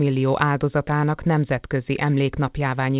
millió áldozatának nemzetközi emléknapjává